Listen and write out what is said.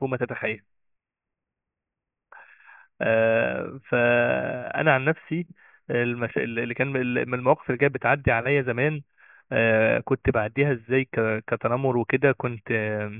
ما تتخيل آه، فانا عن نفسي المش... اللي كان من المواقف اللي كانت بتعدي عليا زمان آه، كنت بعديها ازاي ك... كتنمر وكده كنت آه،